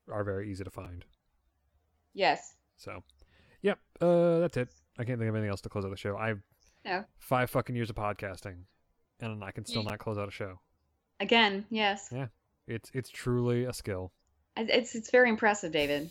are very easy to find. Yes. So, yep, yeah, uh, that's it. I can't think of anything else to close out the show. I've no. five fucking years of podcasting, and I can still not close out a show. Again, yes. Yeah, it's it's truly a skill. It's it's very impressive, David.